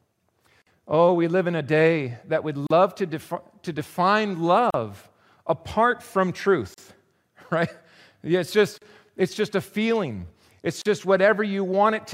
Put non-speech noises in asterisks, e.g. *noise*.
Oh, we live in a day that would love to, defi- to define love apart from truth, *laughs* right? It's just, it's just a feeling, it's just whatever you want it to